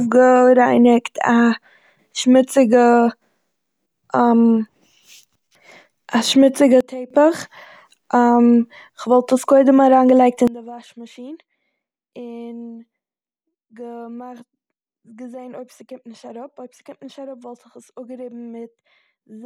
אויפגערייניגט א שמוציגע א שמוציגע טעפעך. כ'וואלט עס קודם אריינגעלייגט אין די וואש מאשין און געמאכט- געזעהן אויב ס'קומט נישט אראפ. אויב ס'קומט נישט אראפ וואלט איך עס אפגעריבן מיט